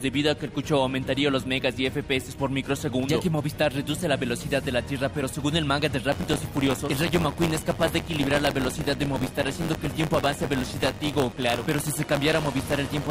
debido a que el cucho aumentaría los megas y FPS por microsegundo. Ya que Movistar reduce la velocidad de la Tierra, pero según el manga de Rápidos y Furiosos, el Rayo McQueen es capaz de equilibrar la velocidad de Movistar haciendo que el tiempo avance a velocidad digo o Claro. Pero si se cambiara a Movistar el tiempo